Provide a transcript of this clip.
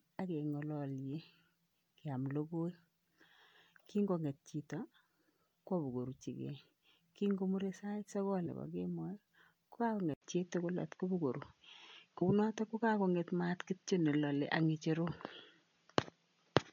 ak keng'alolye keam logoi. Kinkong'et chito kwo koruchikei. Kinkomure sait sokol nepo kemoi, kokakong'et chitugul at kopa koru kounoto kokakong'et mat kityo nelole ak ng'echerok.